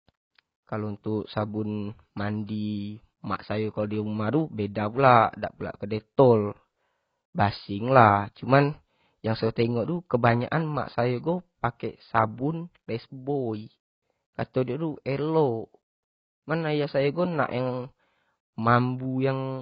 Kalo untuk sabun mandi mak sayo kalo di rumah tu beda pula dak pula ke dettol basing lah cuman yang sayo tengok yu kebanyak an mak sayo tu make sabun lifebuoy, kato nyo ko elok, cuma ayah sayo ko nak mambu yang